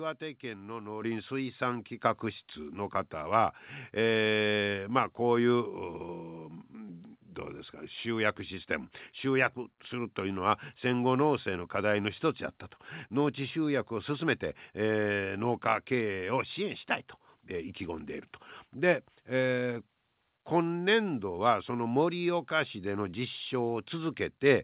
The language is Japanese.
手県の農林水産企画室の方は、えー、まあこういうどうですか集約システム集約するというのは戦後農政の課題の一つやったと農地集約を進めて、えー、農家経営を支援したいと、えー、意気込んでいると。で、えー今年度はその盛岡市での実証を続けて